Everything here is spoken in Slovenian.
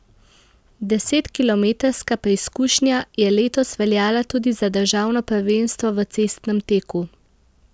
Deset kilometrska preizkušnja je letos veljala tudi za državno prvenstvo v cestnem teku.